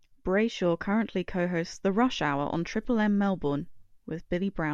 Brayshaw currently co-hosts "The Rush Hour" on Triple M Melbourne with Billy